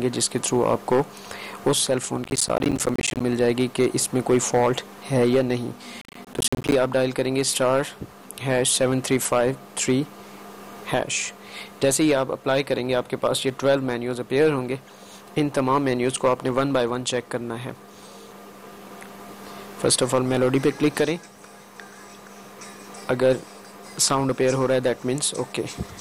जिसके थ्रू आपको उस सेल फ़ोन की सारी इन्फॉर्मेशन मिल जाएगी कि इसमें कोई फॉल्ट है या नहीं तो सिंपली आप डायल करेंगे star hash seven three five three hash जैसे ही आप अप्लाई करेंगे आपके पास ये ट्वेल्व मेन्यूज़ अपेयर होंगे इन तमाम मेन्यूज़ को आपने वन बाई वन चेक करना है फर्स्ट ऑफ़ ऑल मेलोडी पे क्लिक करें अगर साउंड अपेयर हो रहा है दैट मीन्स ओके